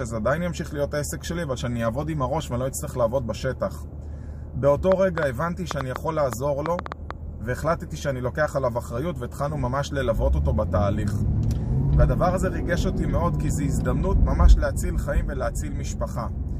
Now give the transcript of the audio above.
שזה עדיין ימשיך להיות העסק שלי, אבל שאני אעבוד עם הראש ואני לא אצטרך לעבוד בשטח. באותו רגע הבנתי שאני יכול לעזור לו, והחלטתי שאני לוקח עליו אחריות, והתחלנו ממש ללוות אותו בתהליך. והדבר הזה ריגש אותי מאוד, כי זו הזדמנות ממש להציל חיים ולהציל משפחה.